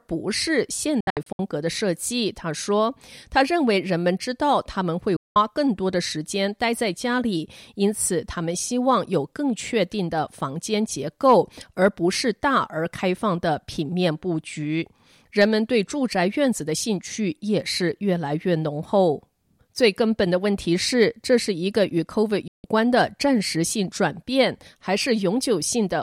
不是现代风格的设计。他说，他认为人们知道他们会花更多的时间待在家里，因此他们希望有更确定的房间结构，而不是大而开放的平面布局。人们对住宅院子的兴趣也是越来越浓厚。最根本的问题是，这是一个与 COVID 关的暂时性转变，还是永久性的